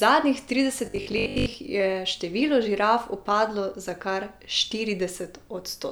zadnjih tridesetih letih je število žiraf upadlo za kar štirideset